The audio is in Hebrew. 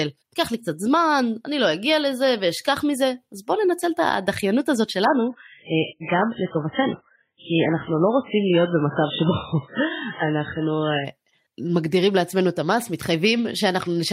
ייקח לי קצת זמן, אני לא אגיע לזה ואשכח מזה, אז בואו ננצל את הדחיינות הזאת שלנו אה, גם לטובתנו. כי אנחנו לא רוצים להיות במצב שבו אנחנו אה, מגדירים לעצמנו את המס, מתחייבים שאנחנו